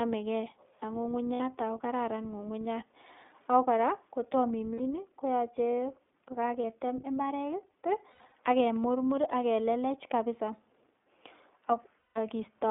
konomegei ak ng'ung'unyat ago kararan ng'ung'unyat. Ago kora koto imin koyoche ko kagetem mbaret ak kemurmur ak kelelech kapisa ak kistoen